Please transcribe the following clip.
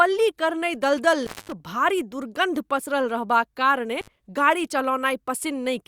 पल्लीकरनई दलदल भारी दुर्गन्ध पसरल रहबाक कारणेँ गाड़ी चलौनाइ पसिन्न नहि